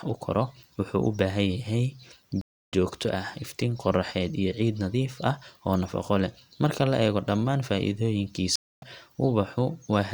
u koro, wuxuu u baahan yahay biyo joogto ah, iftiin qorraxeed, iyo ciid nadiif ah oo nafaqo leh. Marka la eego dhammaan faa’iidooyinkiisa, ubaxu waa